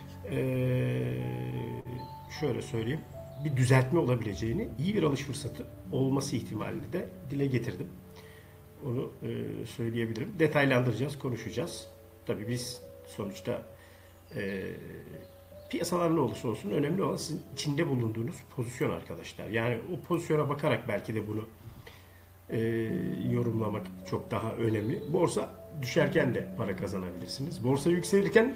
e, şöyle söyleyeyim, bir düzeltme olabileceğini, iyi bir alış fırsatı olması ihtimalini de dile getirdim. Onu e, söyleyebilirim. Detaylandıracağız, konuşacağız. Tabii biz sonuçta e, piyasalar ne olursa olsun önemli olan sizin içinde bulunduğunuz pozisyon arkadaşlar. Yani o pozisyona bakarak belki de bunu e, yorumlamak çok daha önemli. Borsa düşerken de para kazanabilirsiniz. Borsa yükselirken